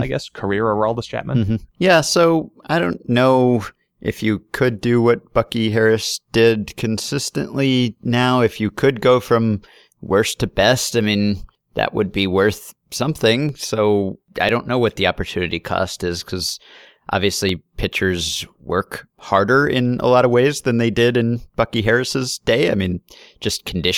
I guess career Aroldis Chapman. Mm-hmm. Yeah, so I don't know if you could do what Bucky Harris did consistently now. If you could go from worst to best, I mean that would be worth something. So I don't know what the opportunity cost is because obviously pitchers work harder in a lot of ways than they did in Bucky Harris's day. I mean, just conditioning